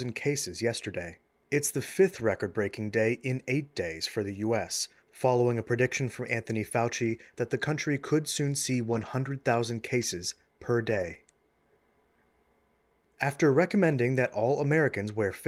cases yesterday. It's the fifth record breaking day in eight days for the U.S., following a prediction from Anthony Fauci that the country could soon see 100,000 cases per day. After recommending that all Americans wear